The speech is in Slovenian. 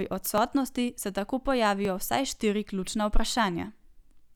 odsotnosti se tako pojavijo vsaj štiri ključna vprašanja.